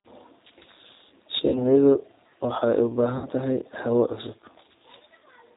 Shinnidu waxay u baahan tahay hawo cusub.